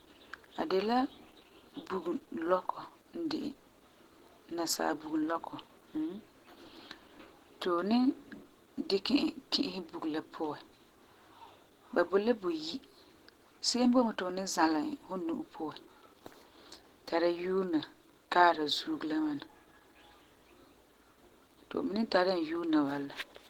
a de la bugum lɔkɔ n de e, nasaa bugum lɔkɔ ti fu ni dikɛ e ki'isɛ bugum la puan. Ba boi la buyi, se'em boi me ti fu ni zãla e fu nu'o puan tara yuulena kaara fu zuugo la ŋwana. Ti fu me ni tara e yuulena wala la,